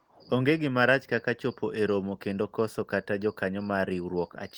onge gima rach kaka chopo e romo kendo koso kata jakanyo mar riwruok